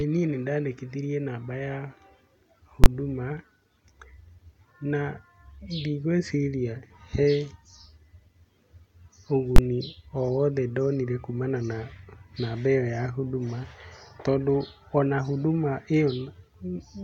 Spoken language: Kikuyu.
Niĩ nĩ ndandĩkithirie namba ya huduma na ndigũĩciria he ũguni o wothe ndonire kumana na namba ĩyo ya huduma tondũ ona huduma